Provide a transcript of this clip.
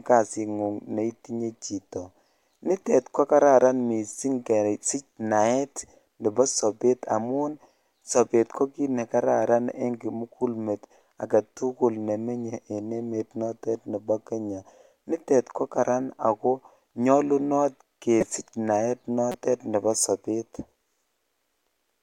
kasinguny neitinye chito. Nitet ko kararan missing kesich naet nebo sobet amun sobet ko kit nekararan en kimugulmet agetukul nemenye en emet notet nebo Kenya, nitet ko karan ako nyoluno kesich naet notet nebo sobet.